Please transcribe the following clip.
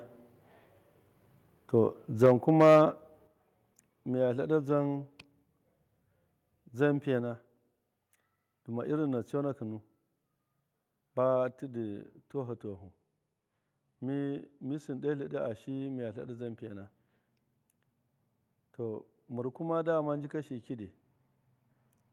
to dzam kuma miya tleɗa dzam pyona dɨ irin na conakɨnu ba tɨdɨ tuwaha tuwahɨ mi misin ɗe tleɗi ashiyi miya tleɗa dzam pyona. to mɨrr kuma nji kshi kidi